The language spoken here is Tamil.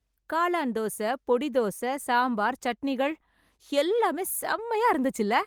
காளான் தோச, பொடி தோச, சாம்பார், சட்னிகள்... எல்லாமே செமையா இருந்துச்சுல்ல.